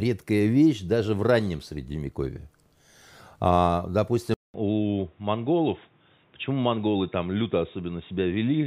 редкая вещь даже в раннем Средневековье. А, допустим, у монголов, почему монголы там люто особенно себя вели,